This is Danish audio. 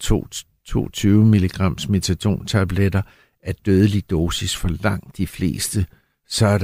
22 mg metadon-tabletter er dødelig dosis for langt de fleste, så er